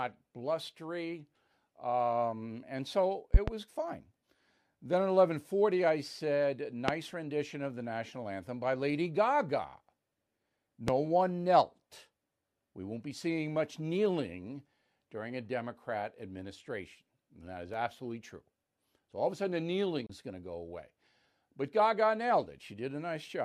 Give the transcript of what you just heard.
not blustery. Um, and so it was fine. Then at 11:40 I said nice rendition of the national anthem by Lady Gaga. No one knelt. We won't be seeing much kneeling during a Democrat administration. And that is absolutely true. So all of a sudden the kneeling is going to go away. But Gaga nailed it. She did a nice job.